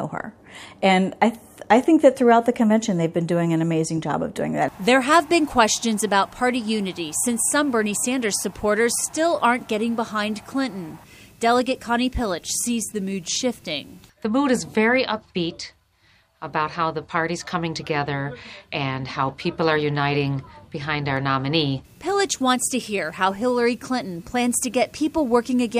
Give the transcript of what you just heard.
her. And I, th I think that throughout the convention, they've been doing an amazing job of doing that. There have been questions about party unity since some Bernie Sanders supporters still aren't getting behind Clinton. Delegate Connie Pillich sees the mood shifting. The mood is very upbeat about how the party's coming together and how people are uniting behind our nominee. Pillich wants to hear how Hillary Clinton plans to get people working again